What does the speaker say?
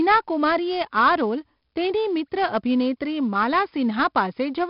મીના કુમારીએ આ રોલ તેની મિત્ર અભિનેત્રી માલા સિન્હા પાસે